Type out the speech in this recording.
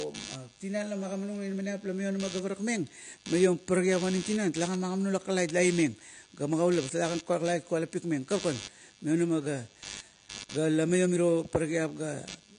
Tinan la magima nug inamamiap la maionaa ga parakmeng, maiom paparakgiap onim tinan talagan, magimanu ia kakalait laimeng, ga i magaulap la talagan. Kalait kualapik meng karukan, maionama ga maiom mirio paparakgiap ga